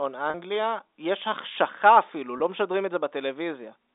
שעון אנגליה, יש החשכה אפילו, לא משדרים את זה בטלוויזיה.